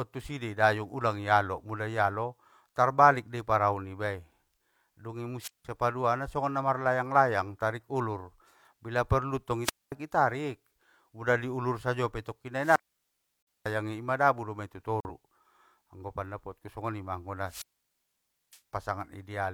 tusi dei dayung, ulang i alo, muda i alo, tarbalik dei parau nibai. Dungi muse, sapaduana songon namarlayang layang tarik ulur, porlu tong itarik! Pula i ulur sajo pe tokkinnai layangi madabu domai tu toru. Anggo pandapotku songonima, anggo na pasangan ideal